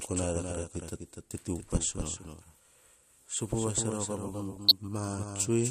tsutsuk nor ara kara kita tete upas nora. Sopo vasasa rova kora pa ma tsoe,